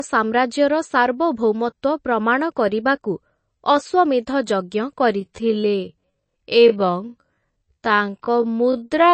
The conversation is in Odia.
ସାମ୍ରାଜ୍ୟର ସାର୍ବଭୌମତ୍ୱ ପ୍ରମାଣ କରିବାକୁ ଅଶ୍ୱମେଧ ଯଜ୍ଞ କରିଥିଲେ ଏବଂ ତାଙ୍କ